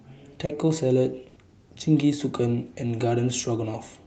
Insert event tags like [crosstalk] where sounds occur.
[noise] Taco Salad Jingisukan and Garden Stroganoff